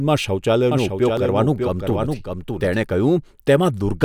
શૌચાલયનો ઉપયોગ કરવાનું ગમતું નથી, તેણે કહ્યું, "તેમાં દુર્ગંધ